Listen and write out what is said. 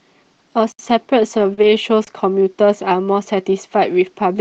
a separate survey shows commuters are more satisfied with public